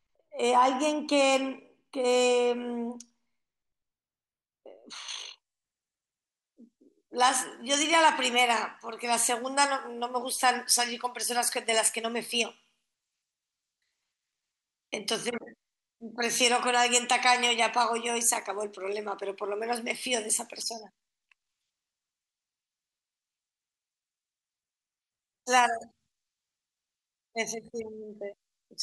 eh, alguien que, que mm, las, yo diría la primera, porque la segunda no, no me gusta salir con personas que- de las que no me fío. Entonces, prefiero con alguien tacaño, ya pago yo y se acabó el problema, pero por lo menos me fío de esa persona. Claro, efectivamente.